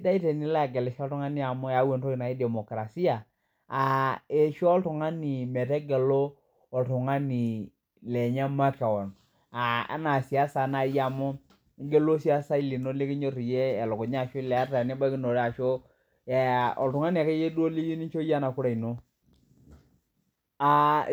tenilo agelisho oltungani amuu eyau entoki najii demokrasia, aa eishoo iltungani meetegelu oltungani lenye makeon, anaa siasa naii amuu igelu olsiasai lino likinyorr iyie olokunya ashu lieta libakinore ashu oltungani ake iyie duo liyeu lincho iyie ena kuraa ino.